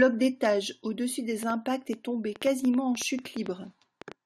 d’étages au-dessus des impacts est tombé quasiment en chute libre.